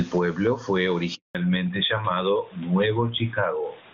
pueblo fue originalmente llamado "Nuevo Chicago".